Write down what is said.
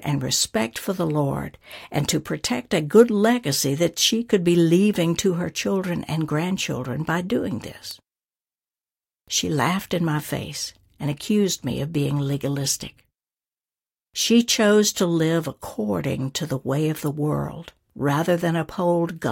and respect for the Lord, and to protect a good legacy that she could be leaving to her children and grandchildren by doing this. She laughed in my face and accused me of being legalistic. She chose to live according to the way of the world rather than uphold